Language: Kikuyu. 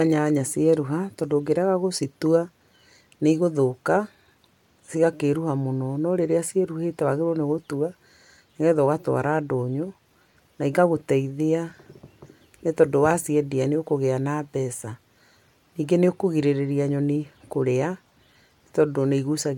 nyanya cieruha, tondũ ũngĩrega gũcitua, nĩ igũthúũka, cigakĩĩruha mũno. No rĩrĩa ciĩruhĩte wagĩrĩirwo nĩ gũcitua, ũgacitwara ndũnyũ, na igagũteithia nĩ tondũ waciendia nĩ ũkũgĩa na mbeca. Ningĩ nĩ ũkũgirĩrĩria nyoni kũrĩa, tondũ nĩ